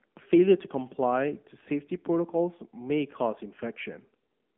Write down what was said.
failure to comply to safety protocols may cause infection